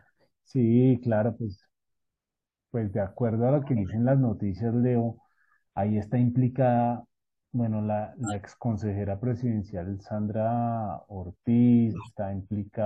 Sí, claro, pues, pues de acuerdo a lo que dicen las noticias, Leo, ahí está implicada, bueno, la, la exconsejera presidencial Sandra Ortiz, está implicado